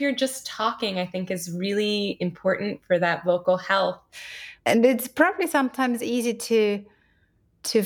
you're just talking, I think is really important for that vocal health. And it's probably sometimes easy to to